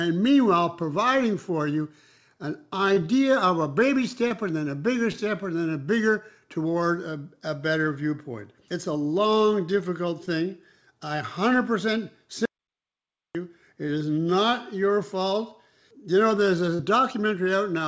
and meanwhile providing for you an idea of a baby step and then a bigger step and then a bigger toward a, a better viewpoint. It's a long, difficult thing. I 100% you. It is not your fault. You know, there's a documentary out now